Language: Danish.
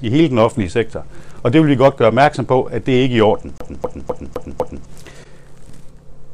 i hele den offentlige sektor, og det vil vi godt gøre opmærksom på, at det ikke er i orden